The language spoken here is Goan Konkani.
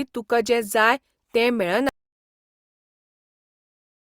तुका जें जाय तें मेळनाशिल्लें